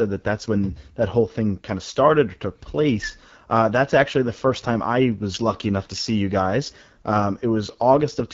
said that that's when that whole thing kind of started or took place. Uh, that's actually the first time I was lucky enough to see you guys. Um, it was August of